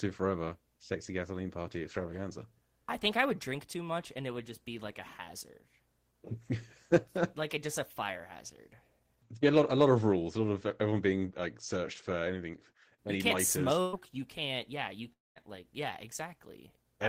too forever sexy gasoline party extravaganza. I think I would drink too much and it would just be like a hazard, like a, just a fire hazard. It'd be a lot, a lot of rules, a lot of everyone being like searched for anything. Any you can't lighters. smoke. You can't. Yeah, you Like, yeah, exactly.